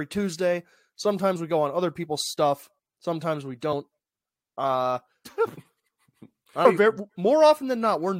Tuesday. Sometimes we go on other people's stuff. Sometimes we don't. Uh, I don't know. Hey, we, we, we, we are very, more often than not, we're